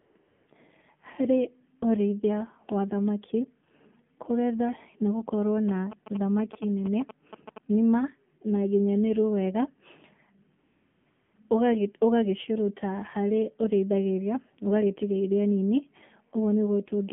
Harĩ ũrĩithia wa thamaki, kũgetha nĩ gũkorwo na thamaki nene ng'ima na nginyanĩru wega, ũgagĩciruta harĩa ũrĩithagĩria ũgagĩtiga irĩa nini ũguo nĩguo tũngĩta